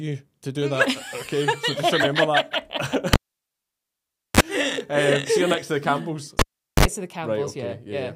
you to do that. okay, so just remember that. um, so you're next to the Campbells. next to the Campbells, right, okay, yeah, yeah, yeah,